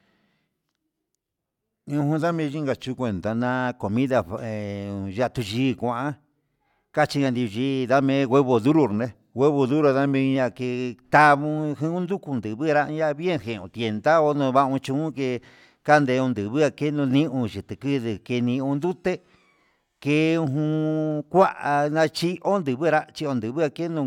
Ujun ndame chinka ndama comida he yatu yii, kuan kachi ndanuyi dame huevo duró né huevo duro dami jaki ta'a u uun nduku ndeve jenra ya viejen ojé ndao novau chingun nguekando inua ké, no ni un xhitikidi keni uun nduté ke ujun kuá nachí ondi nguerá chiunde kenon